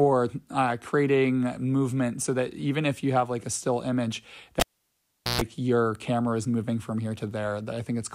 or uh, creating movement so that even if you have like a still image, that like your camera is moving from here to there. I think it's